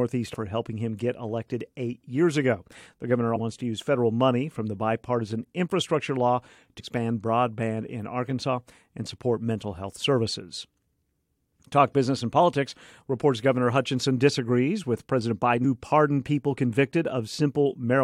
Northeast for helping him get elected eight years ago. The governor wants to use federal money from the bipartisan infrastructure law expand broadband in Arkansas and support mental health services. Talk Business and Politics reports Governor Hutchinson disagrees with President Biden's to pardon people convicted of simple